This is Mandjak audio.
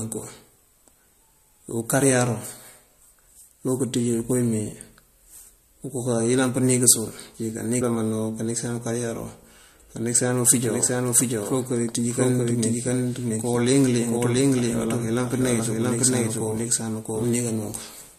unkárëyar, fok këënţíiji kowí mee okayëlan pëëníngës uwul diká pëëlëmanoo, on káningësani unkariyar, káaningësani ukúcáarul. Fok këënţíiji káníngësani kímeenkí kokoo aling keeling ţul. Ayëlan pëëníngës ko uningáawunk.